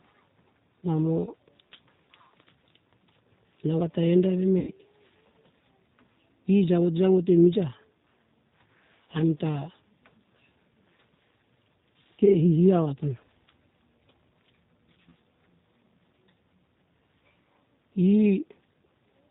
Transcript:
Namo nangota enda evemei e jawo jawo te mija amta ke hihi awato e